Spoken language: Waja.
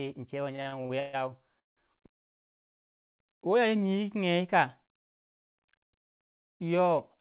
in chewei nyan wuyau woyi wukung yika yo